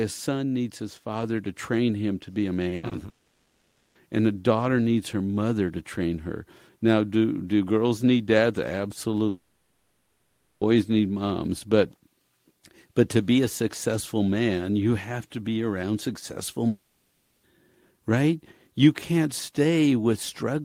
a son needs his father to train him to be a man, mm-hmm. And a daughter needs her mother to train her. Now, do do girls need dads? Absolutely, boys need moms, but. But to be a successful man, you have to be around successful right? You can't stay with